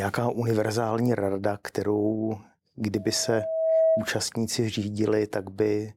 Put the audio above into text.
nějaká univerzální rada, kterou kdyby se účastníci řídili, tak by